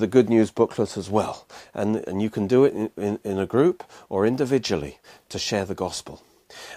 a good news booklet as well. And, and you can do it in, in, in a group or individually to share the gospel.